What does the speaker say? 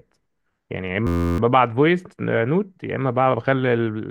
يعني يا اما ببعت فويس نوت يا اما بقى بخلي